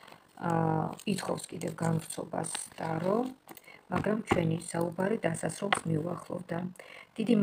აა, ითხოვს კიდევ განწყობას და რომ მაგრამ ჩვენი საუბარი დასასრულს მიუახლოვდა. დიდი